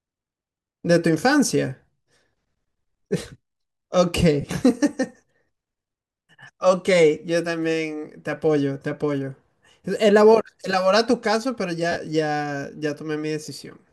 ¿De tu infancia? Ok, ok, yo también te apoyo, te apoyo. Elabora, elabora tu caso, pero ya, ya, ya tomé mi decisión.